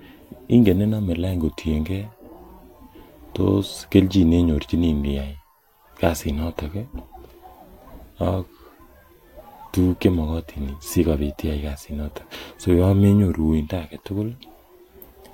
kotienge ko tos kelchin neinyorchini iniyai kasinatok ak tuguk Che magotin asikobit iyai kasinatok so yon menyoru uindo age tugul